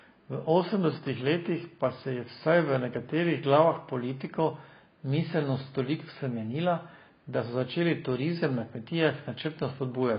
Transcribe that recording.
V osemdesetih letih pa se je vsaj v nekaterih glavah politikov miselnost toliko spremenila, da so začeli turizem na kmetijah načrtno spodbujati.